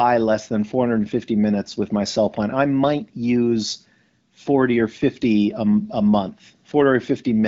buy less than 450 minutes with my cell plan, I might use 40 or 50 a, a month, 40 or 50